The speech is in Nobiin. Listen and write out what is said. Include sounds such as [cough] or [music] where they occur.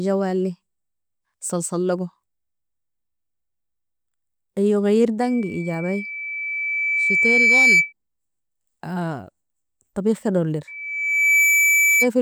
jawali, salsalogo ayio gaierdangi ajabie shitalgoni [hesitation] tabikhka dolier